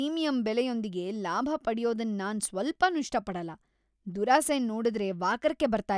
Premium ಬೆಲೆಯೊಂದಿಗೆ ಲಾಭ ಪಡ್ಯೋದನ್ ನಾನ್ ಸ್ವಲ್ಪನೂ ಇಷ್ಟ ಪಡಲ್ಲ. ದುರಾಸೆನ್ ನೋಡುದ್ರೆ ವಾಕರಿಕೆ ಬರ್ತಾ